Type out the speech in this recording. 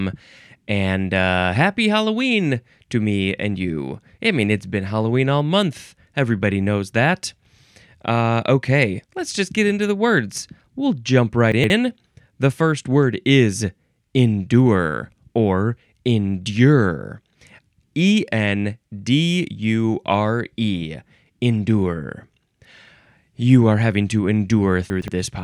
and uh, happy Halloween to me and you. I mean, it's been Halloween all month. Everybody knows that. Uh, okay, let's just get into the words. We'll jump right in. The first word is endure or endure. E N D U R E. Endure you are having to endure through this